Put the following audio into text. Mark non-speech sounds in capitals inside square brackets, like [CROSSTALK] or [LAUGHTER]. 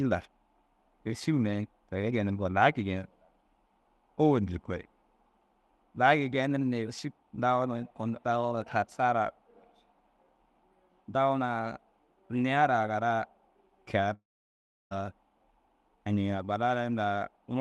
jillar êrši mire toore genirgoo laa gii genirg. Ôwel dir ko re laa gii genir ni [HESITATION] dagoo sahara dagoo na niĩya ara agara kear ndaa jemena bolalay ndaa,